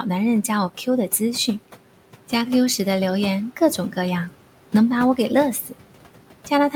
男人加我 Q 的资讯，加 Q 时的留言各种各样，能把我给乐死。加了他